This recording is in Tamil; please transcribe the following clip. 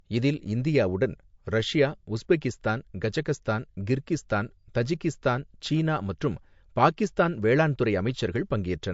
இதில் இந்தியாவுடன், Russia, Uzbekistan, Kazakhstan, Kyrgyzstan, Tajikistan, சீனா மற்றும் பாகிஸ்தான் வேளாண்துறை அமைச்சர்கள் பங்கேற்றனர்.